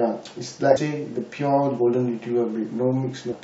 ya it's like the pure golden retriever breed no mix no nothing